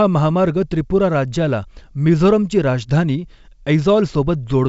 हा महामार्ग त्रिपुरा राज्याला मिझोरमची राजधानी ऐजॉल सोबत